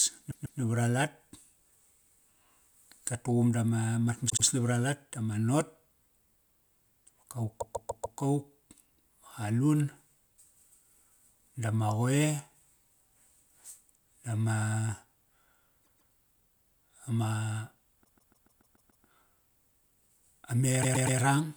navara lat. Ta tuqum dama, mat mas navara lat dama rot, ma kaukau, ma qalun dama qoe, dama, ama, amerang.